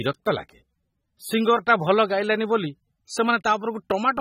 ବିରକ୍ତ ଲାଗେ । ସିଙ୍ଗର୍‌ଟା ଭଲ ଗାଇଲାନି ବୋଲି ସେମାନେ ତା' ଉପରକୁ ଟମାଟୋ